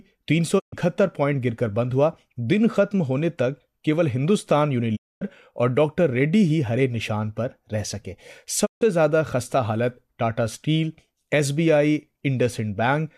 तीन सौ इकहत्तर पॉइंट गिरकर बंद हुआ दिन खत्म होने तक केवल हिंदुस्तान यूनिलीवर और डॉक्टर रेड्डी ही हरे निशान पर रह सके सबसे ज्यादा खस्ता हालत टाटा स्टील एस इंडसइंड बैंक